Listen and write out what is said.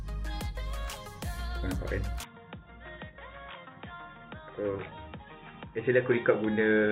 Nampak kan So Actually aku record guna